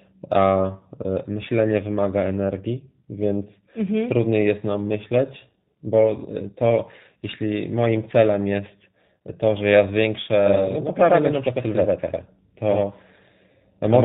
A y, myślenie wymaga energii, więc mhm. trudniej jest nam myśleć, bo y, to, jeśli moim celem jest to, że ja zwiększę, no poprawię na przykład sylwetkę, to